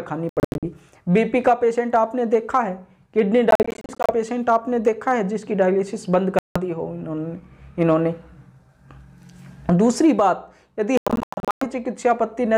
खानी पड़ेंगी बीपी का पेशेंट आपने देखा है किडनी डायलिसिस का पेशेंट आपने देखा है जिसकी डायलिसिस बंद करा दी हो इन्होंने इन्होंने दूसरी बात यदि हम हमारी चिकित्सा पत्ति